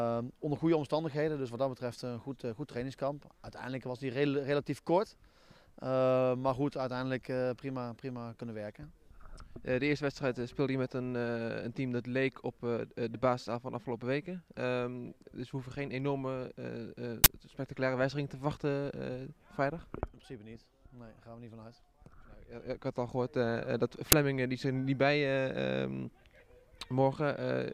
onder goede omstandigheden, dus wat dat betreft een goed, eh, goed trainingskamp. Uiteindelijk was die relatief kort. Eh, maar goed, uiteindelijk prima, prima kunnen werken. Eh, de eerste wedstrijd eh, speelde je met een, eh, een team dat leek op de basis van de afgelopen weken. Um, dus we hoeven geen enorme spectaculaire wijziging te verwachten vrijdag? In principe niet. Nee, daar gaan we niet vanuit. uit. ik had al gehoord dat Flemingen die zijn er niet bij ehm, morgen,